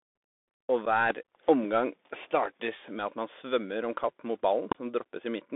Og hver omgang startes med at man svømmer om kapp mot ballen, som droppes i midten.